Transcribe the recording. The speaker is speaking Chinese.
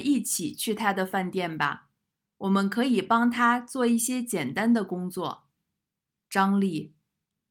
一起去他的饭店吧，我们可以帮他做一些简单的工作。张丽，